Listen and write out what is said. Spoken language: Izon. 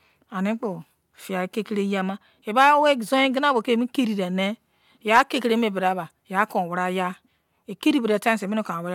Anikpo fiyai keriyi-ama eba izon-igina bo ki emo kedidene ya akekireme ki gbakpo yai kon owra ya ekedi bodese emine kon aki owra